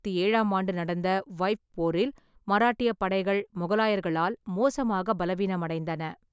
ஏழாம் ஆண்டு நடந்த வைய்ப் போரில் மராட்டியப் படைகள் மொகலாயர்களால் மோசமாக பலவீனமடைந்தன.